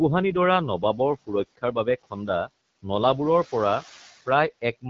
জোপোহানি ডৰা নবাবৰ সুৰক্ষাৰ বাবে খন্দা নলাবোৰৰ পৰা প্ৰায় এক